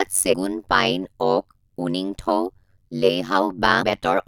চেগুন, pine, oak, উনিংথৌ, লেইহাও, বাঁহ, বেতৰ